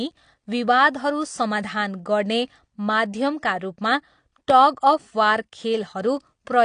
विवादहरू समाधान गर्ने माध्यमका रूपमा टग अफ वार खेलहरू